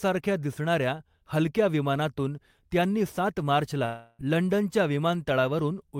दिसणाऱ्या हलक्या विमानातून त्यांनी सात मार्चला लंडनच्या विमानतळावरून